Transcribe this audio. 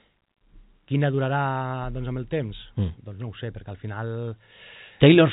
quina durarà doncs, amb el temps? Mm. Doncs no ho sé, perquè al final... Taylor